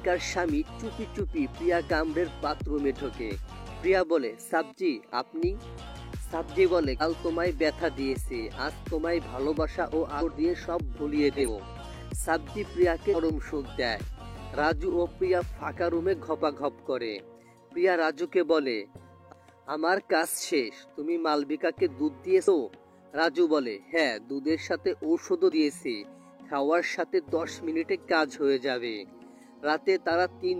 স্বামী চুপি চুপি প্রিয়া কামড়ের বাথরুমে ঢোকে প্রিয়া বলে সাবজি আপনি সাবজি বলে কাল তোমায় ব্যথা দিয়েছে আজ তোমায় ভালোবাসা ও দিয়ে সব ভুলিয়ে সাবজি প্রিয়াকে চরম সুখ দেয় রাজু ও প্রিয়া ফাঁকা রুমে ঘপাঘপ করে প্রিয়া রাজুকে বলে আমার কাজ শেষ তুমি মালবিকাকে দুধ দিয়েছো রাজু বলে হ্যাঁ দুধের সাথে ঔষধও দিয়েছি খাওয়ার সাথে দশ মিনিটে কাজ হয়ে যাবে রাতে তারা